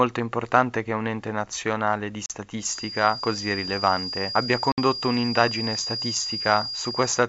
molto importante che un ente nazionale di statistica così rilevante abbia condotto un'indagine statistica su questa